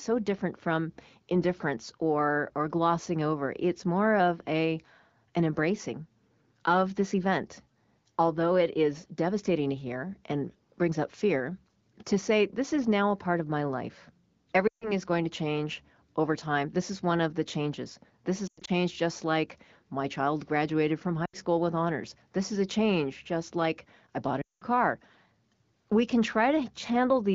so different from indifference or, or glossing over. It's more of a, an embracing of this event, although it is devastating to hear and brings up fear, to say, this is now a part of my life. Everything is going to change over time. This is one of the changes. This is a change just like my child graduated from high school with honors. This is a change, just like I bought a car. We can try to handle these